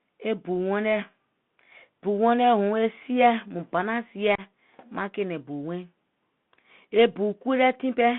O bù wɛiŋ nɛ̀, bù wɛiŋ nɛ̀ huŋ, e sieɛ̀, mùŋ banàŋ sieɛ̀ maŋ kɛ̀ɛ̀nɛ̀ŋ bù wɛiŋ. E bù kui lɛ̀ tiŋ pɛɛ,